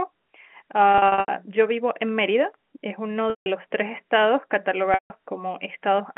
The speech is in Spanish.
Ah, yo vivo en Mérida, es uno los tres estados catalogados como estados